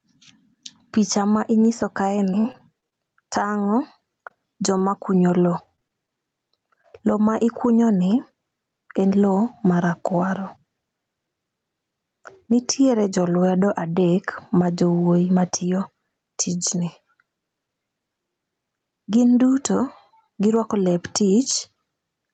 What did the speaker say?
picha ma inyiso kae ni tang'o joma kunyo loo. Loo ma ikunyo ni en loo marakwaro. Nitiere jolwedo adek ma jowuoyi matiyo tijni. Gin duto girwako lep tich